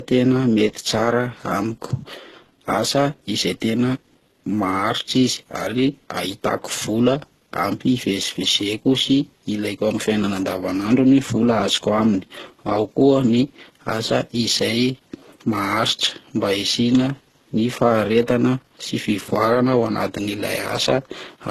tena mety tsara amiko, asa izay tena maharitra izy ary ahitako vola ampy hivezivezeko sy ilaiko amin'ny fiainana andavan'andro ny vola azoko aminy, ao koa ny asa izay maharitra mba hisihanan'ny faharetana sy fivoarana ao anatin' ilay asa